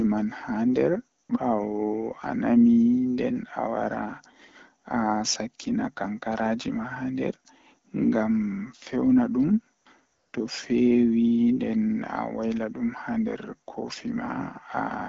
respect, ɗuum woodani waawugol ngir heɓde hakkilagol e njarɗi, njikataaɗo goongɗi. Nde e waɗi wattan, ko waɗa heɓde respet e ɓuri jooni,